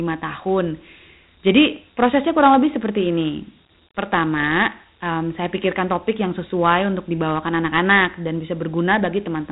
5 tahun. Jadi prosesnya kurang lebih seperti ini. Pertama, um, saya pikirkan topik yang sesuai untuk dibawakan anak-anak dan bisa berguna bagi teman-teman